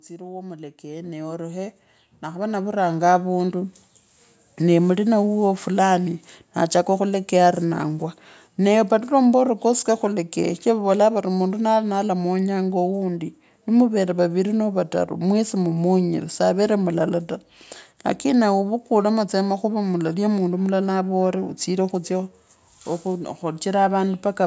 utsire wa mulekee naye ori hee! Nakhava navivaanga avundu nee naulina wuuo fulani achake khuleya ari nangwa nee badala ya kuvaola kosi ka khulekee sichira vavolaa vari mundu nari nalamenyonga wuundi ni muvere wavire nomba vataru kenye voswi momanywe savere mualala ta jakini nawe wvukidemo tsa makhuva lilya mundu mulala avare utsirekhutsyaa